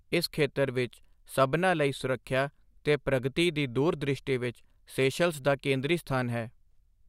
ਇਸ ਖੇਤਰ ਵਿੱਚ ਸਭਨਾਂ ਲਈ ਸੁਰੱਖਿਆ ਤੇ ਪ੍ਰਗਤੀ ਦੀ ਦੂਰ ਦ੍ਰਿਸ਼ਟੀ ਵਿੱਚ ਸੇਸ਼ਲਸ ਦਾ ਕੇਂਦਰੀ ਸਥਾਨ ਹੈ।